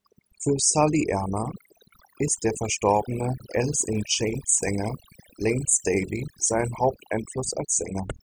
Für Sully Erna ist der verstorbene Alice-in-Chains-Sänger Layne Staley sein Haupteinfluss als Sänger.